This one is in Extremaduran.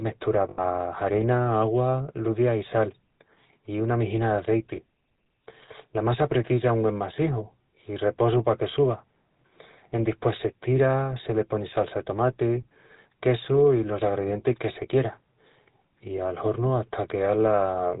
mesturava harina, augua, ludia i sal, i una mijina d'azeiti. La massa precisa un güen massiju i reposu paque suba. Endispués s'estira, se le pon tomati, quesu i los agredientis que se quiera, i al hornu hata queá-la